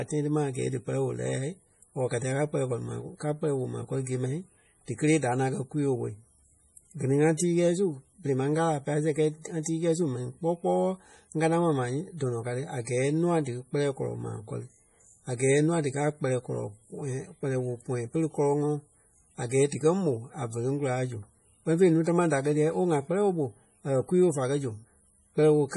a tãi ti ma a gɛɛ dí kpɛlɛɛ woo lɛ́ yai or ká dia káa kpɛlɛɛ kɔlɔ maa ká kpɛlɛɛ woo maa kɔri gîe ma díkeleee da ŋaŋ kɛ kwii-woo ɓó. Gɛ ni ŋá tii kɛɛ su berei máŋ ŋ́gaa a Pasɛ kɛɛ ŋa tii kɛɛ su mɛni kpɔ́ kpɔ́ɔ ŋ́anaa ŋɔɔ maa dɔnɔ ka ti a gɛɛ nûa dí kpɛlɛɛ kɔlɔ maa kɔ̀ri. A gɛɛ nûa díkaa a kpɛlɛɛ kɔlɔ kpɛlɛɛ woo pɔ̃yɛ pere kɔlɔŋɔɔ a gɛɛ dikɛ mó a vɔlɔŋ kulaa zu. Kpɛ́ni fêi núu tamaa da kɛ́ diyɛ ooo ŋa kpɛlɛɛ woo ɓó kwii-woo fá kɛ́ zu. Kpɛlɛɛ woo